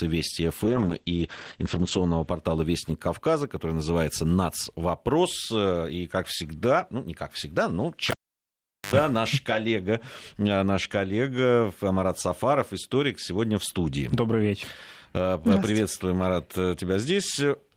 Вести ФМ эм и информационного портала Вестник Кавказа, который называется Нац Вопрос. И как всегда, ну не как всегда, но часто, да, наш коллега, наш коллега Марат Сафаров, историк, сегодня в студии. Добрый вечер. Приветствую, Марат, тебя здесь.